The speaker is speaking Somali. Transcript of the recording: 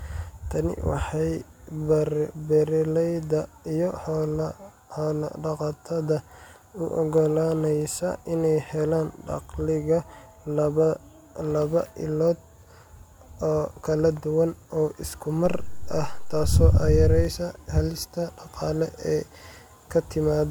Tani waxay beeraleyda iyo xoolo-dhaqatada u oggolaaneysaa inay helaan dakhliga laba ilood oo kala duwan oo isku mar ah, taasoo yareysa halista dhaqaale ee ka timaada